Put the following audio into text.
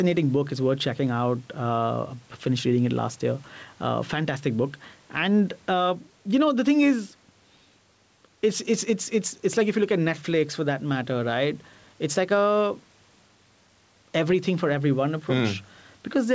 fascinating book it's worth checking out uh, I finished reading it last year uh, fantastic book and uh, you know the thing is it's it's it's it's it's like if you look at Netflix for that matter right it's like a everything for everyone approach mm because they're